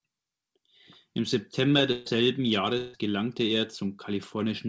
Im September desselben Jahres gelangte er zum kalifornischen